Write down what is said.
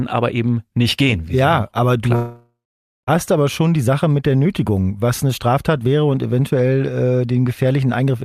aber eben nicht gehen. Ja, aber du, hast aber schon die Sache mit der Nötigung, was eine Straftat wäre und eventuell äh, den gefährlichen Eingriff in